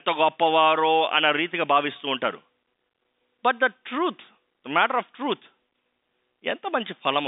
గొప్పవారో అన్న రీతిగా భావిస్తూ ఉంటారు but the truth the matter of truth ఎంత మంచి ఫలం